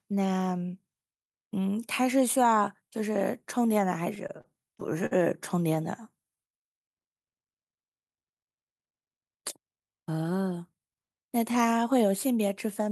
那嗯，它是需要就是充电的还是不是充电的？哦，那它会有性别之分